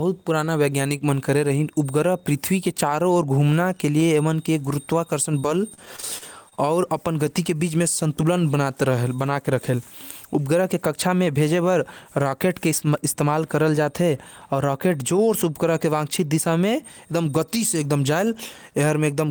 से मिलेल गति अउ गुरुत्वाकर्षण के बल से घुमेल अउ ओहि वजह से ओ अपन कक्षा में